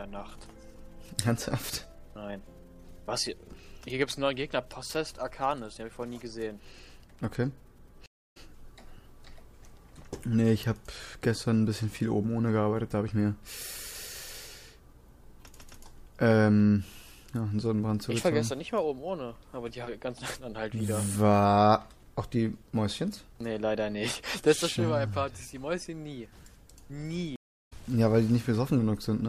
Nacht. Ernsthaft? Nein. Was hier? Hier gibt es einen neuen Gegner, Possessed Arcanus, den habe ich vorher nie gesehen. Okay. Nee, ich habe gestern ein bisschen viel oben ohne gearbeitet, da habe ich mir ähm, ja, einen Sonnenbrand zu Ich war gestern nicht mal oben ohne, aber die ganzen dann halt wieder. War auch die Mäuschens? Nee, leider nicht. Das ist das Schlimme bei Partys, die Mäuschen nie. Nie. Ja, weil die nicht besoffen genug sind,